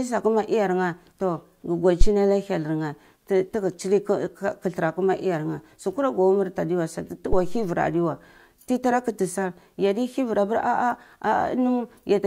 su a kama iyar neh toh ga gauchini ana ilyelir neh tigeh tsili ka kathar akama iyar ne su kuru gwu murti ade weh su kuru gwa hivir adewo toh ti tara katisal yadi hivu apiri ah ah ah ah yata